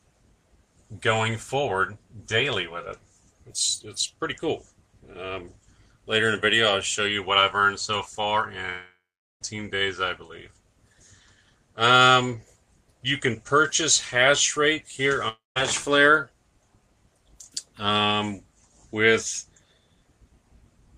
going forward daily with it. It's it's pretty cool. Um, later in the video, I'll show you what I've earned so far in 17 days, I believe. Um, you can purchase hash rate here on Hashflare um, with